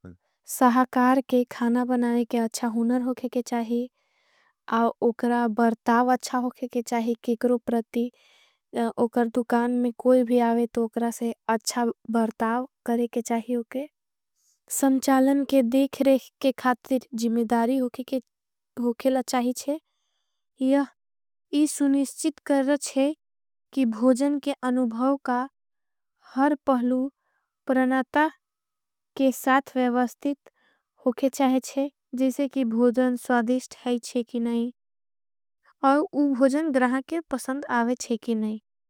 सहाकार के खाना बनाये के अच्छा हुनर होगे के चाही, उकरा बरताव अच्छा होगे के चाही। किकरो परती, उकर टुकान में कोई भी आवें तो उकरा से अच्छा बरताव करें के चाही होगे। संचालन के देखरें के खाथें जिमेदारी होगेला चाही छे। यह यह सुनिश्चित कर रच्छे कि भोजन के अनुभाव का हर पहलू प्रनाता के साथ वेवस्तित होगे चाहे छे। जिसे कि भोजन स्वादिष्ट है चे की नहीं, और उँ भोजन ग्रहा के पसंद आवे चे की नहीं।